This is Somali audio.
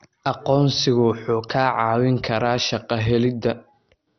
Aqoonsigu wuxuu kaa caawin karaa shaqo helida.